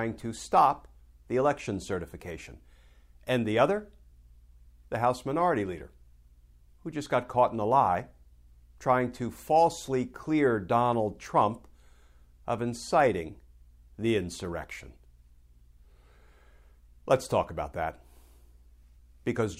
to stop the election certification, and the other, the House Minority Leader, who just got caught in a lie trying to falsely clear Donald Trump of inciting the insurrection. Let's talk about that. Because